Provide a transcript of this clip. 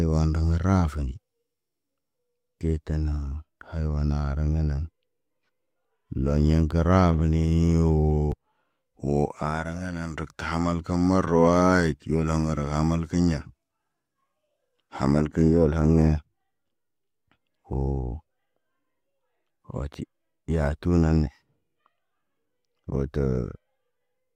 haywana ɗaŋg rafani. Teeta naa, haywana araŋga nan. Loɲe ŋgəraa bani yoo. Wo hara ŋgana ɗuk ta hamalkiɲ marawaayit yola ŋgara ga hamalkiɲa. Hamalkiɲ yol hane. Wo wati yatu naan ne. Woto tə,